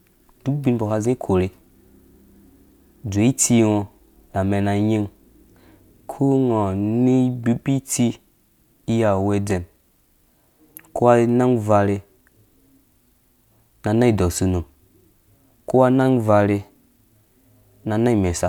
duk ubin mbɔ ka zi kikorhe dzowe itsi ngo na mena nying ko nga awa ni gbubi tsi yi a ghwɛ̃ɛm ko na nan uvarhe na nang iɔsu num ko anang varhe na nang imesa